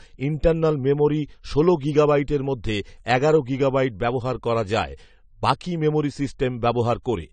internal memory ষোল গিগাবাইটের মধ্যে এগারো গিগাবাইট ব্যবহার করা যায়, বাকি মেমোরি সিস্টেম ব্যবহার করে